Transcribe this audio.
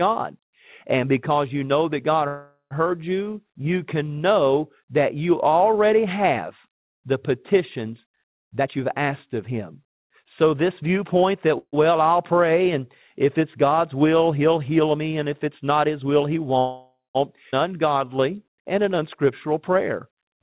God. And because you know that God heard you, you can know that you already have the petitions that you've asked of Him. So, this viewpoint that, well, I'll pray, and if it's God's will, He'll heal me, and if it's not His will, He won't, ungodly and an unscriptural prayer.